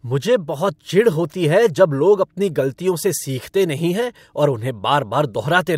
मुझे बहुत चिढ़ होती है जब लोग अपनी गलतियों से सीखते नहीं हैं और उन्हें बार बार दोहराते